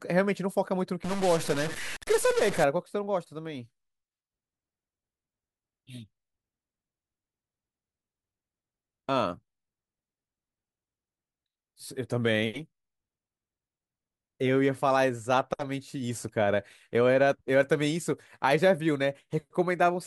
realmente não foca muito no que não gosta, né? Queria saber, cara, qual que você não gosta também? Ah, eu também. Eu ia falar exatamente isso, cara. Eu era, eu era também isso. Aí já viu, né? Recomendavam,